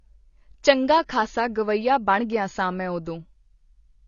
ਚੰਗਾ ਖਾਸਾ ਗੱਵਈਆ ਬਣ ਗਿਆ ਸਾਂ ਮੈਂ ਉਦੋਂ.